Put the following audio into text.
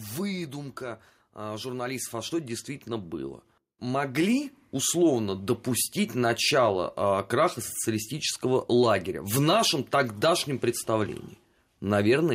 выдумка журналистов, а что действительно было. Могли условно допустить начало краха социалистического лагеря в нашем тогдашнем представлении? Наверное,